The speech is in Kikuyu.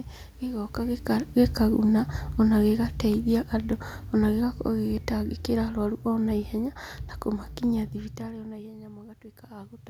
gĩgoka gĩkaguna ona gĩgateithia andũ, ona gĩgakorwo gĩgĩtangĩkĩra arũarũ o naihenya, na kũmakinyia thibitarĩ ona ihenya magatuĩka a